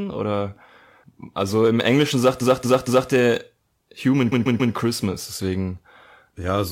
Oder also im Englischen sagt er Human Christmas, deswegen. Ja, so